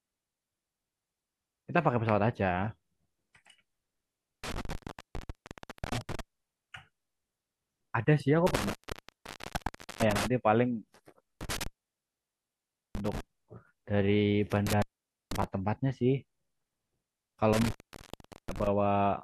Kita pakai pesawat aja. ada sih aku nanti paling, dari bandara tempat-tempatnya sih. Kalau bawa